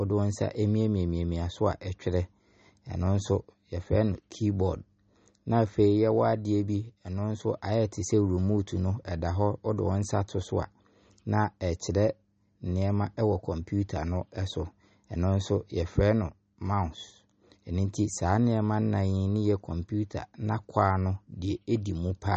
wode wo nsa ɛmiamia so a ɛtwerɛ. Ɛno no yɛfrɛ no keyboard. Na afei yɛwɔ adeɛ bi a ayɛ te sɛ remote no, ɛda hɔ. Wo de wo nsa to so a na ɛkyerɛ nneɛma wɔ computer no ɛso. Ɛno nso yɛfrɛ no mouse. Ɛno nti saa nneɛma nnan yi ne yɛ computer no n'akwaa no deɛ ɛdi mu